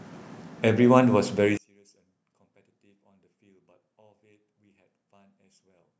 everyone was very serious and competitive on the field but off it we had fun as well